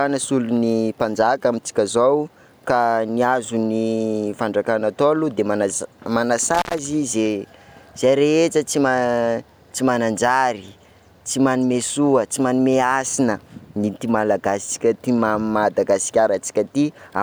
solon'ny mpanjaka amintsika zao, ka ny azon'ny fanjakana atao lo de ny manaz- manasazy zay- zay rehetra tsy mananjary, tsy manome soa, tsy manome hasina ny- ty Malagasitsika ty, mam- Madagasikaratsika ty